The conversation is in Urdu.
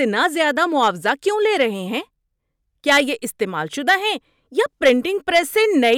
اتنا زیادہ معاوضہ کیوں لے رہے ہیں؟ کیا یہ استعمال شدہ ہیں یا پرنٹنگ پریس سے نئی